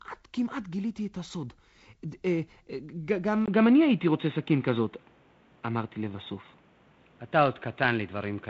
כמעט גיליתי את הסוד. אה, אה, גם, גם אני הייתי רוצה סכין כזאת, אמרתי לבסוף. אתה עוד קטן לדברים